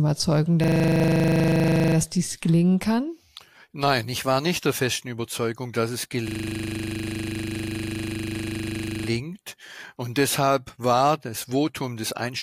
Überzeugung, dass dies gelingen kann? Nein, ich war nicht der festen Überzeugung, dass es gelingt. Und deshalb war das Votum, das